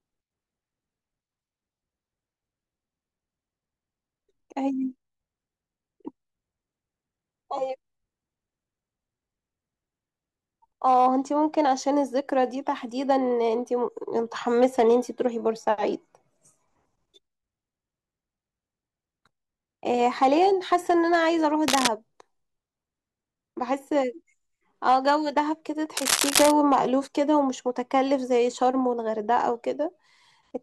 ايوه ايوه اه انت ممكن عشان الذكرى دي تحديدا انت م- متحمسه ان انت تروحي بورسعيد آه، حاليا حاسه ان انا عايزه اروح دهب بحس اه جو دهب كده تحسيه جو مألوف كده ومش متكلف زي شرم والغردقه وكده